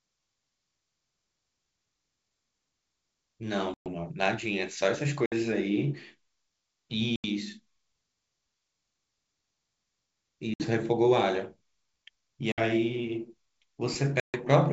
Não, não. Nadinha. Só essas coisas aí. Isso. Isso, refogou o alho. E aí. Você pega próprio